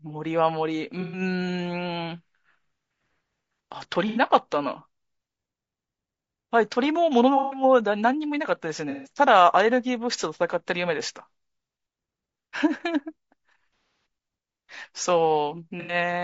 森は森。うーん。あ、鳥なかったな。はい、鳥ももののもだ何にもいなかったですね。ただ、アレルギー物質と戦ってる夢でした。そう